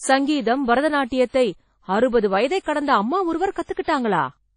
சங்கீதம், பரதநாட்டியத்தை, அறுபது வயதைக் கடந்த அம்மா ஒருவர் கத்துக்கிட்டாங்களா...